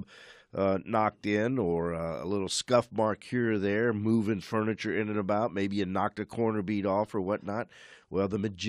uh, knocked in, or uh, a little scuff mark here or there, moving furniture in and about, maybe you knocked a corner bead off or whatnot. Well, the